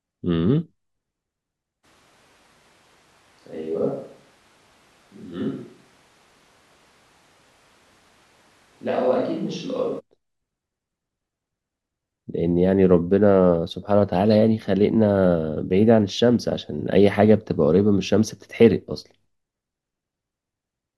امم ايوه امم لا هو اكيد مش الارض لأن يعني ربنا سبحانه وتعالى يعني خلقنا بعيد عن الشمس عشان أي حاجة بتبقى قريبة من الشمس بتتحرق أصلا